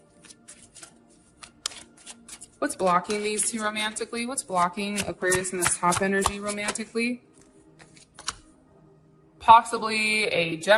What's blocking these two romantically? What's blocking Aquarius and this top energy romantically? Possibly a